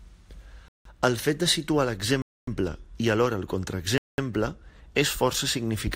El fet de situar l'exemple i alhora el contraexemple és força significatiu.